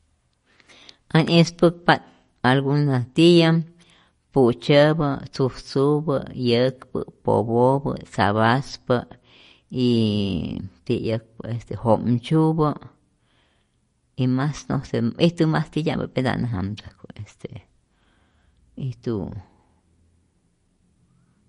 Äj ispäkpa't algunos tiyä pu'tzyäpä, tujtzupä, yäkpä, popobä, tzapaspä yyy ti'yäkpa este jo'mtzyupä y mas no se, ijtu mas tityä'mpä pe nta't nä jamtzäjku, este ijtu